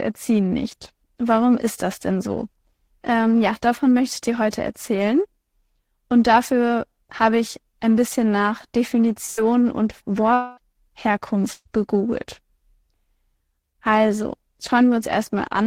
Erziehen nicht. Warum ist das denn so? Ähm, ja, davon möchte ich dir heute erzählen. Und dafür habe ich ein bisschen nach Definition und Wortherkunft gegoogelt. Also, schauen wir uns erstmal an,